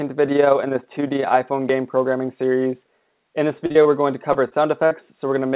video in this 2D iPhone game programming series. In this video we're going to cover sound effects, so we're going to